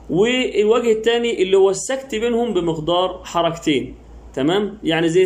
والوجه الثاني اللي هو السكت بينهم بمقدار حركتين تمام يعني زي